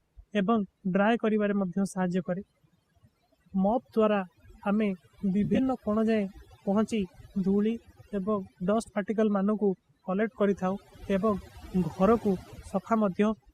ଏବଂଗ ଡ୍ରାଯ କରୀ। ଵାରେ ମଦ୍ଯୋଂ ସହାଜଯ କରେ ମପ ତୋରା ହମେଂ ଭୀଭୀନ କୌନୋଂ। ଜାଏ ପହୁଂଚୀ ଧୂଲୀ ଏବଗ ଡସ୍ଟ ପାର୍ଟିକଲ ମାନୋଂ କୋ କଲେଟ। କରୀ ଥାଓ ଏବଗ ଗୋହରୋ କୋ ସଫା ମଦ୍ଯୋଂ